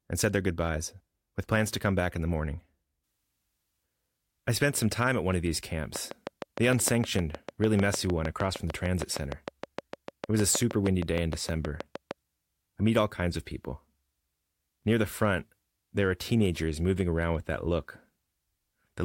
and said their goodbyes with plans to come back in the morning. I spent some time at one of these camps, the unsanctioned, really messy one across from the transit center. It was a super windy day in December. I meet all kinds of people. Near the front, there are teenagers moving around with that look the